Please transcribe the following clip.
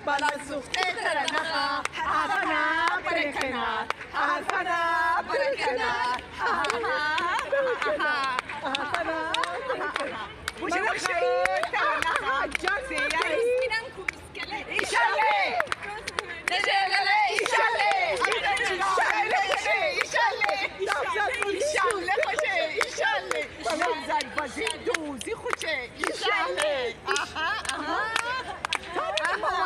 بالازو ایتر نخا حرفنا برکنا حرفنا برکنا حرفنا برکنا حرفنا برکنا بوشوشی ایتر نخا جاسی اسمینم کو اسکلت ایشاله نجلاله ایشاله ایشاله خوشه ایشاله ایشاله خوشه ایشاله بلند زربازی دوزی خوشه ایشاله